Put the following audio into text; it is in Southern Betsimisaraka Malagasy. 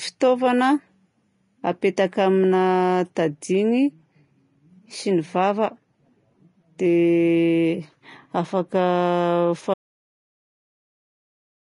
fitaovana apetaka amina tadigny sy ny vava. Dia afaka fa-